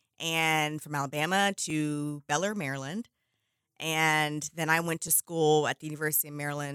and from Alabama to Bel Air, Maryland. And then I went to school at the University of Maryland,